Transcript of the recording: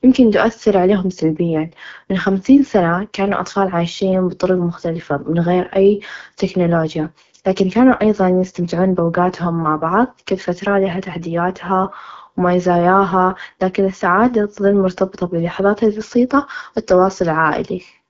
يمكن تأثر عليهم سلبيا من خمسينه سنه كانو الأطفال عايشين بطرق مختلفه من غير أي تكنولوچيا لاكن كانو أيظا يستمتعون بأوقاتهم مع بعض كل فتره لها تحدياتها و مزاياها لاكن السعاده تظل مرتبطه باللحظات البسيطه و التواصل العائلي.